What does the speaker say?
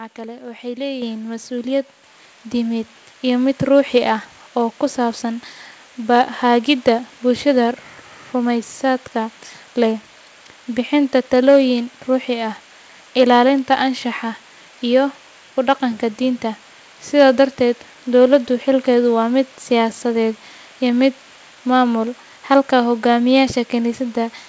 kale, waxay leeyihiin masuuliyad diimeed iyo mid ruuxi ah oo ku saabsan hagidda bulshada rumaysadka leh, bixinta talooyin ruuxi ah, ilaalinta anshaxa, iyo ku dhaqanka diinta. Sidaa darteed, dowladdu xilkeedu waa mid siyaasadeed iyo mid maamul, halka hoggaamiyayaasha kaniisaddu